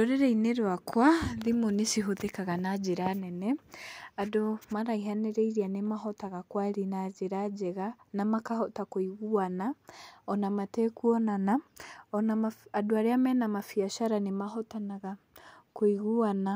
Rũrĩrĩ-inĩ rwakwa, thimũ nĩ cihũthĩkaga na njĩra nene, andũ maraihanĩrĩirie nĩ mahotaga kwaria na njĩra njega, na makahota kũiguana, ona matekuonana, ona andũ arĩa me na mabiacara nĩ mahotanaga kũiguana